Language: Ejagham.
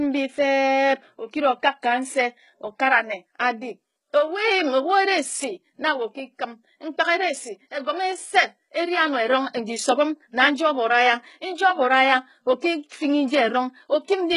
mbi feb okiri okak ka nse okara anne adi ebu eyim ebu eresi na wae okikim mkpak ersi egome self eri anor erong nji sobim na nji obord aya nji obora aya okifingi nji erong okim nji